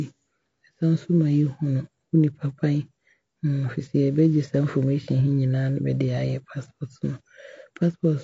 dini ɛma Yɛhu abere a yɛwoo wo nti, na mmom nadeɛ titire paa passport ɛyɛ ne sɛ passport